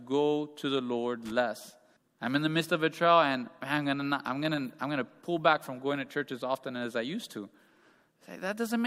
go to the Lord less. I'm in the midst of a trial and I'm gonna not, I'm gonna I'm gonna pull back from going to church as often as I used to. That doesn't